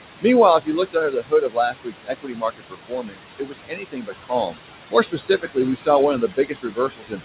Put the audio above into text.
Meanwhile, if you looked under the hood of last week's equity market performance, it was anything but calm. More specifically, we saw one of the biggest reversals in price